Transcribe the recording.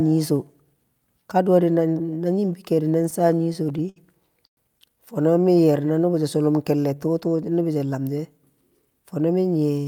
nyiso kaduwe, dina na nyi bi keedi na saa nyiso dii fon mi yer na nubushe tu- tu nu bushe lamshe fono mi nye.